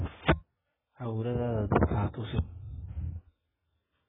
Cawradaada dadka ha tusin.